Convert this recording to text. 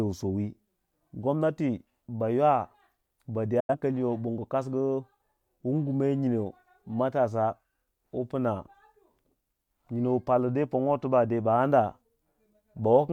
chewu sowi gomnati ba ywa bade ankaliyo bongo kasugu wungu nyinou matasa wu pna nyinou wu paluw pongo ba a ana ba wakanga